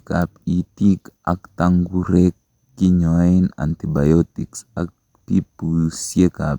itik ak tangurek kinyoen antibiotics ak pipusiekab